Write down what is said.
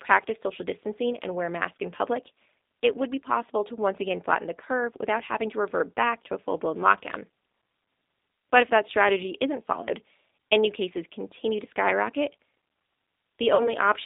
practice social distancing and wear masks in public, it would be possible to once again flatten the curve without having to revert back to a full blown lockdown. But if that strategy isn't followed, and new cases continue to skyrocket, the only option